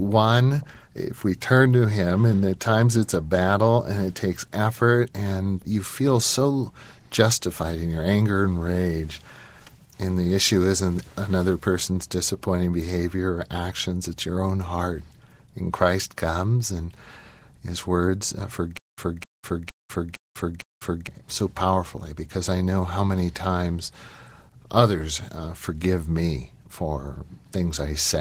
one if we turn to Him, and at times it's a battle and it takes effort, and you feel so justified in your anger and rage. And the issue isn't another person's disappointing behavior or actions, it's your own heart. And Christ comes, and His words, uh, forgive so powerfully because I know how many times others uh, forgive me for things I